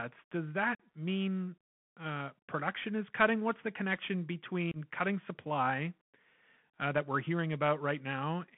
cuts, does that mean uh, production is cutting? What's the connection between cutting supply uh, that we're hearing about right now